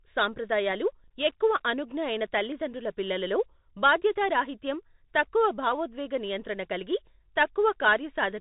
సంప్రదాయాలు ఎక్కువ అనుజ్ఞయైన తల్లిదండ్రుల పిల్లలలో, బాధ్యతా రాహిత్యం, తక్కువ భావోద్వేక నియంత్రణ కలిగి, తక్కువ కార్యసాధకులుగా